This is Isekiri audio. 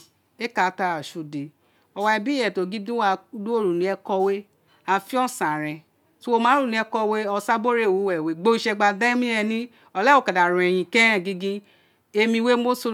ra sọ dé owa biri iyẹre ti o gin di uwo re ulieko aghan fe o san re so wo ma ré ulieko wé o sa biri oré éè wi uwe wé sé emi re ni ira eren wo ka ro eyin keren gin émi wé mo soro